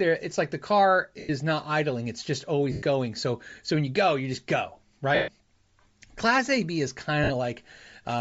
it's like the car is not idling, it's just always going. So, so when you go, you just go, right? Class AB is kind of like uh,